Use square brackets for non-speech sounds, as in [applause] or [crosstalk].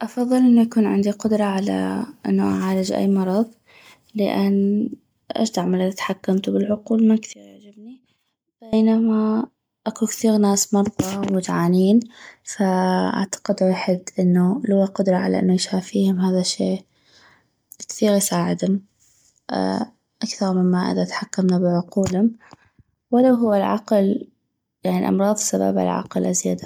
افضل انو يكون عندي قدرة انو اعالج اي مرض لان اش دعمل اذا اتحكمتو بالعقول ما كثيغ يعجبني بينما اكو كثيغ ناس مرضى و وجعانين فاعتقد ويحد انو لوا القدرة على انو يشافيهم هذا شي كثيغ يساعدم [hesitation] اكثغ مما اذا اتحكمنا بعقولم ولو هو العقل يعني امراض سببا العقل ازيدا